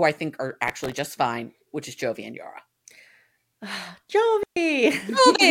I think are actually just fine, which is Jovi and Yara. Jovi. Jovi.